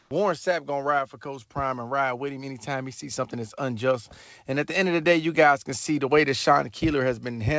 Warren Sapp gonna ride for Coach Prime and ride with him anytime he sees something that's unjust. And at the end of the day, you guys can see the way that Sean Keeler has been handling